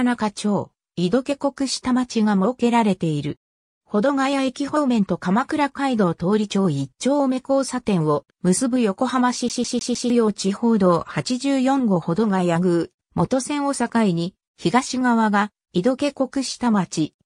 中町、井戸家国下町が設けられている。保土ヶ谷駅方面と鎌倉街道通り町一丁目交差点を結ぶ横浜市要地方道84号保土ヶ谷宮、元線を境に、東側が井戸家国下町、